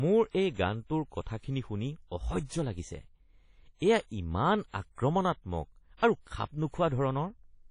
মোৰ এই গানটোৰ কথাখিনি শুনি অসহ্য লাগিছে। এয়া ইমান আক্ৰমণাত্মক আৰু খাপ নোখোৱা ধৰণৰ।